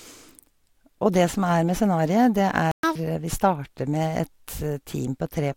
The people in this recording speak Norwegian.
Og det som er med scenariet, det er, vi starter med et team på tre